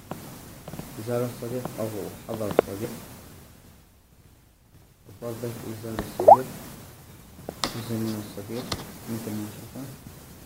إزالة الصديق أو حظر الصديق أفضل إزالة الصديق زميل الصديق مثل ما شفنا